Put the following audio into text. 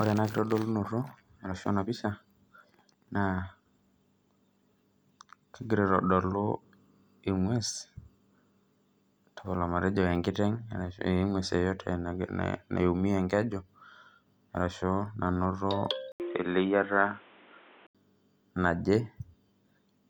Ore enakitodolunoto ashubenapisha na kegira aitadolu engwes tapala matejo enkiteng ee engeus pokki naumie enkeju ashu nainoto eleyiata naje